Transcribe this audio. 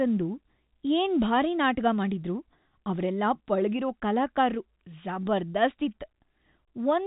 ಸೀಸರಂದು ಏನ್‌ ಭಾರಿ ನಾಟಗಾ ಮಾಡಿದ್ರು ಅವ್ರೆಲ್ಲಾ ಪಳಗಿರೋ ಕಲಾಕಾರ್ರು ಜಬರ್ದಸ್ತ್‌ ಇತ್‌ ಒಂದ್‌